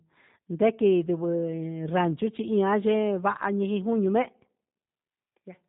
ndequi ndivɨ ranchu chihin an yee vaha i jun u me.